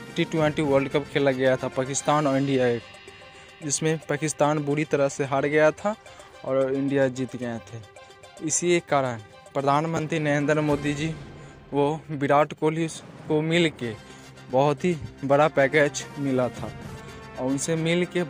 T twenty world cup खेला गया था पाकिस्तान और इंडिया एक जिसमें पाकिस्तान बुरी तरह से हार गया था और इंडिया जीत गए थे इसी एक कारण प्रधानमंत्री नरेंद्र मोदी जी वो विराट कोहली को मिल के बहुत ही बड़ा पैकेज मिला था और उनसे मिल के